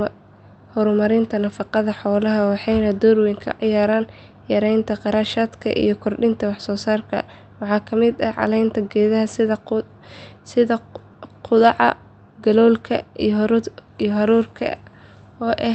horumarinta nafaqada xoolaha, waxayna door weyn ka ciyaaraan yareynta kharashaadka iyo kordhinta wax soo saarka. Waxaa ka mid ah caleenta geedaha sida qudhaca, galoolka, iyo haroorka oo leh